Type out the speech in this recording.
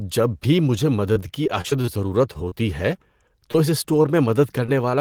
جب بھی مجھے مدد کی اشد ضرورت ہوتی ہے تو اس اسٹور میں مدد کرنے والا